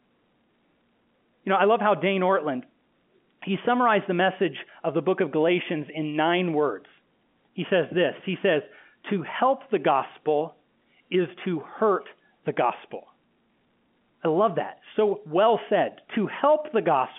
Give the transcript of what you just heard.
You know, I love how Dane Ortlund, he summarized the message of the book of Galatians in nine words. He says this, he says, to help the gospel is to hurt the gospel. I love that. So well said. To help the gospel,